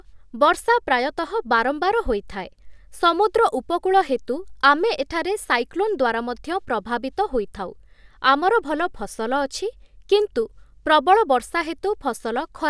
ବର୍ଷା ପ୍ରାୟତଃ ବାରମ୍ବାର ହୋଇଥାଏ । ସମୁଦ୍ର ଉପକୂଳ ହେତୁ ଆମେ ଏଠାରେ ସାଇକ୍ଲୋନ ଦ୍ୱାରା ମଧ୍ୟ ପ୍ରଭାବିତ ହୋଇଥାଉ, ଆମର ଭଲ ଫସଲ ଅଛି କିନ୍ତୁ ପ୍ରବଳ ବର୍ଷା ହେତୁ ଫସଲ